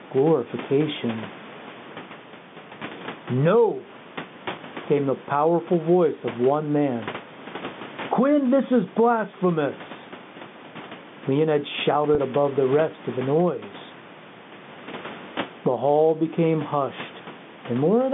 glorification. No! came the powerful voice of one man. Quinn, this is blasphemous! Leinad shouted above the rest of the noise. The hall became hushed and Moradiah's